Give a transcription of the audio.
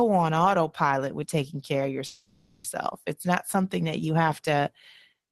on autopilot with taking care of yourself. It's not something that you have to